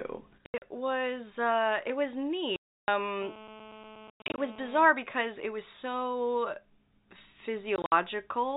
It was uh it was neat. Um it was bizarre because it was so physiological,